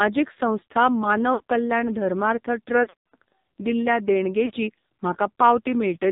संस्था मानव कल्याण धर्मार्थ ट्रस्ट क दिल्ल्या देणगेची म्हाका पावती मेळटली?